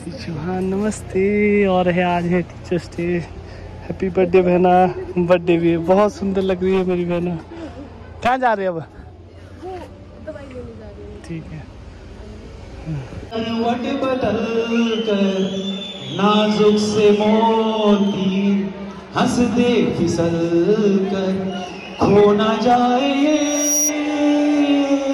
चौहान नमस्ते और है आज है टीचर्स डे हैप्पी बर्थडे बहना बर्थडे भी है बहुत सुंदर लग रही है मेरी बहना कहाँ जा रहे अब ठीक है नाजुक से मोती हंस दे फिसल कर खो ना जाए